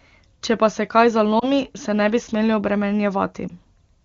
Če pa se kaj zalomi, se ne bi smeli obremenjevati.